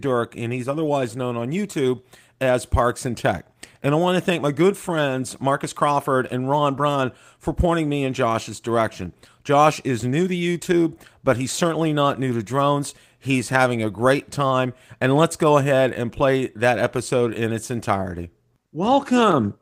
Dirk, and he's otherwise known on YouTube as Parks and Tech. And I want to thank my good friends Marcus Crawford and Ron Braun for pointing me in Josh's direction. Josh is new to YouTube, but he's certainly not new to drones. He's having a great time. And let's go ahead and play that episode in its entirety. Welcome